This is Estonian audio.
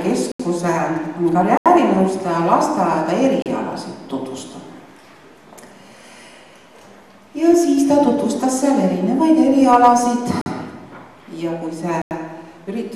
keskuse karjäärinõustaja lasteaeda erialasid tutvustama. ja siis ta tutvustas seal erinevaid erialasid ja kui see üritus